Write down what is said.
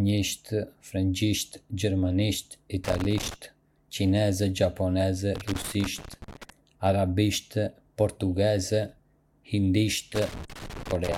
spanjisht, frëngjisht, gjermanisht, italisht, kineze, japoneze, rusisht, arabishte, portugeze, hindishte, dhe koreane. Çdo gjuhë ka strukturën dhe kulturën e